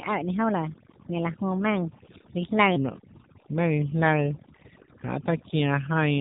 aøè ninâ jouà laã ñanã laã jonã maùnã iã jlaøã nonê maùnã iã jlaøã janê taã çianå jainã